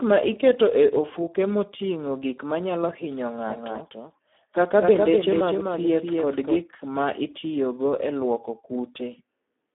ma iketo e ofuko moting'o gik manyalo hinyo ng'ato, kaka bendeche mag thieth kod gik ma itiyogo e lwoko kute.